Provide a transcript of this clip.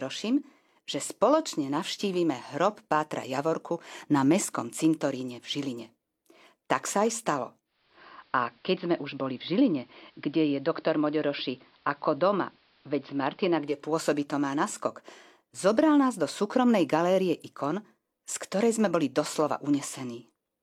Moďorošim, že spoločne navštívime hrob Pátra Javorku na Mestskom cintoríne v Žiline. Tak sa aj stalo. A keď sme už boli v Žiline, kde je doktor Moďoroši ako doma, veď z Martina, kde pôsobí to má Naskok, zobral nás do súkromnej galérie ikon, z ktorej sme boli doslova unesení.